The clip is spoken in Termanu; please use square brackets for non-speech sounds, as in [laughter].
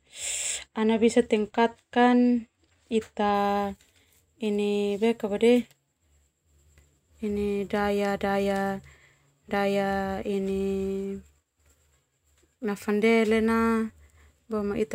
ana bisa tingkatkan ita [hesitation] daya daya daya ini nafandele na no ita